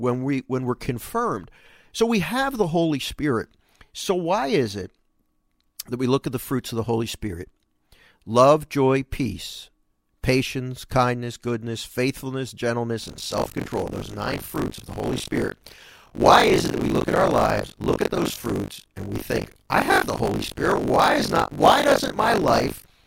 when we when we're confirmed. So we have the Holy Spirit. So why is it that we look at the fruits of the Holy Spirit? Love, joy, peace, patience, kindness, goodness, faithfulness, gentleness, and self control, those nine fruits of the Holy Spirit. Why is it that we look at our lives, look at those fruits, and we think, I have the Holy Spirit. Why is not why doesn't my life